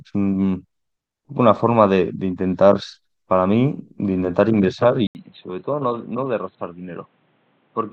Es un- una forma de, de intentar, para mí, de intentar ingresar y, y sobre todo no, no de rozar dinero. Porque